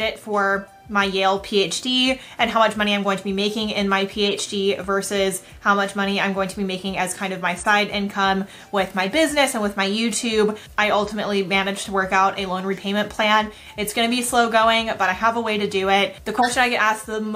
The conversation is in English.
for my Yale PhD and how much money I'm going to be making in my PhD versus how much money I'm going to be making as kind of my side income with my business and with my YouTube. I ultimately managed to work out a loan repayment plan. It's gonna be slow going, but I have a way to do it. The question I get asked the